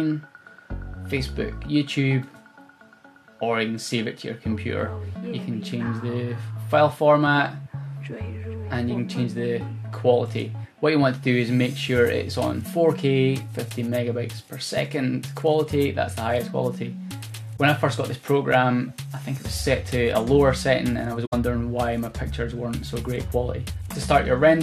Facebook, YouTube, or you can save it to your computer. You can change the file format and you can change the quality. What you want to do is make sure it's on 4K, 50 megabytes per second quality, that's the highest quality. When I first got this program, I think it was set to a lower setting and I was wondering why my pictures weren't so great quality. To start your render,